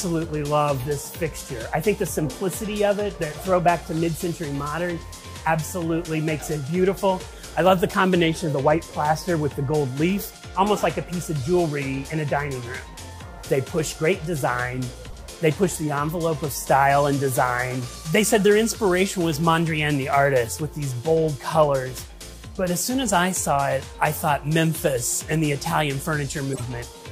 absolutely love this fixture. I think the simplicity of it, that throwback to mid-century modern, absolutely makes it beautiful. I love the combination of the white plaster with the gold leaf almost like a piece of jewelry in a dining room. They push great design. They push the envelope of style and design. They said their inspiration was Mondrian the artist with these bold colors. But as soon as I saw it, I thought Memphis and the Italian furniture movement.